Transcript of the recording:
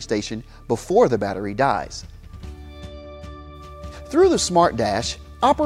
station before the battery dies. Through the Smart Dash,